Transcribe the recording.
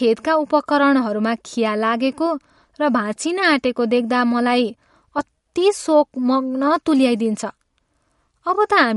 खेतका उपकरणहरूमा खिया लागेको र भाँचिन आँटेको देख्दा मलाई अति शोकमग्न तुल्याइदिन्छ। अब त